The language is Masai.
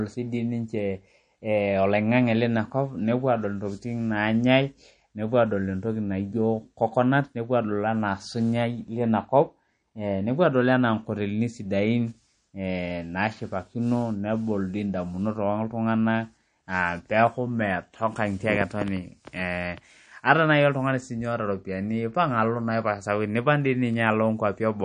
oloingangu linakop nepuo adol ntokitin nanyae nepuo adol osunyae linakop nepuo adol nkotelini sidain nashipakino nebol ndamunot oltunganak aa peaku metonganitie ake etoni ataa oltungani oota ropiyani impang alo nkwapi